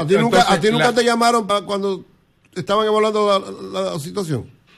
¿a ti nunca, te llamaron para cuando estaban evaluando la, la, situación?